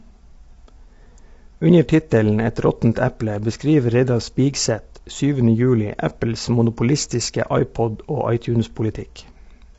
Under tittelen "Et råttent eple" beskriver Reidar Spigseth 7. juli Apples monopolistiske iPod- og iTunes-politikk.